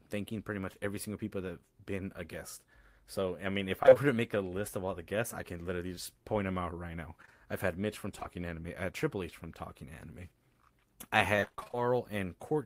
thanking pretty much every single people that've been a guest. So, I mean, if I were to make a list of all the guests, I can literally just point them out right now. I've had Mitch from Talking Anime, I uh, had Triple H from Talking Anime. I had Carl and Courtney